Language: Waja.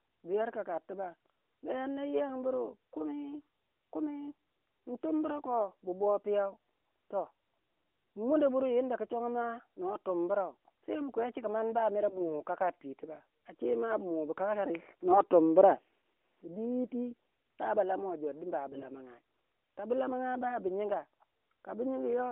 bu yar kakari tibak ba, yanna yiyangumburu kumi kumi, in tumbura koh bu boh piyou toh bu monodo buri anda ku chongo ma no tumburau, sei bu kwechinka man ba mere bu mu kakari twi tibak ache ma bu mubu kakakri noh tumbura bu dwi yiti ba ba lamuwe jor du bu lamangai. Kabu lamagai ba bu nyinga yoh.